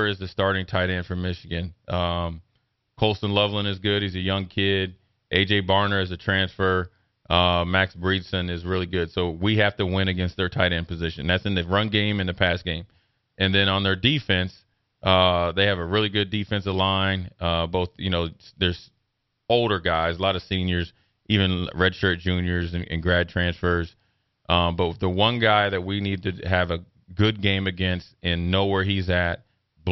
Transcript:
is the starting tight end for Michigan. Um, Colston Loveland is good. He's a young kid. AJ Barner is a transfer. Uh, Max Bredeson is really good. So we have to win against their tight end position. That's in the run game and the pass game. And then on their defense, uh, they have a really good defensive line. Uh, both, you know, there's older guys, a lot of seniors, even redshirt juniors and, and grad transfers. Um, but the one guy that we need to have a good game against and know where he's at,